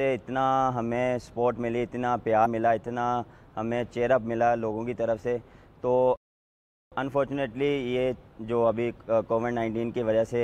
से इतना हमें सपोर्ट मिली इतना प्यार मिला इतना हमें चेयरअप मिला लोगों की तरफ से तो अनफॉर्चुनेटली ये जो अभी कोविड नाइन्टीन की वजह से